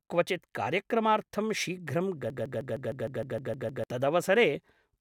क्वचित् कार्यक्रमार्थं शीघ्रं तदवसरे